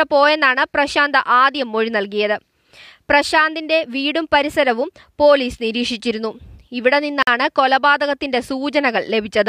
പോയെന്നാണ് പ്രശാന്ത് ആദ്യം മൊഴി നൽകിയത് പ്രശാന്തിന്റെ വീടും പരിസരവും പോലീസ് നിരീക്ഷിച്ചിരുന്നു ഇവിടെ നിന്നാണ് കൊലപാതകത്തിന്റെ സൂചനകൾ ലഭിച്ചത്